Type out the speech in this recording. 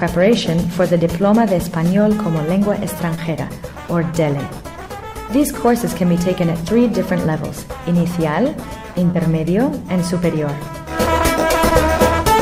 preparation for the Diploma de Español como Lengua Extranjera, or DELE. These courses can be taken at three different levels, inicial, intermedio, and superior.